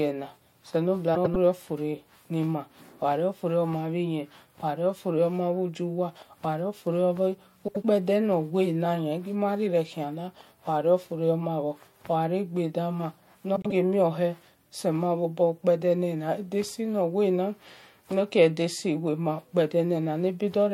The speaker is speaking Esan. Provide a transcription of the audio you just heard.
na selobua no riofure nimu ogha riofure ma bhi yen oghario fure ma wu wa oghario fure ma bhu kpede na nowel na bhegi mughire khian la ogha riegba dama nogie mhonbe sima bho bo edesi no wel na